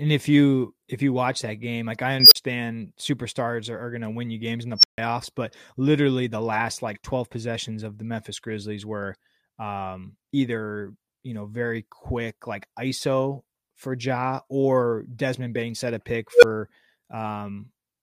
and if you if you watch that game, like I understand superstars are, are going to win you games in the playoffs, but literally the last like 12 possessions of the Memphis Grizzlies were um, either you know very quick like ISO for Ja or Desmond Bane set a pick for um,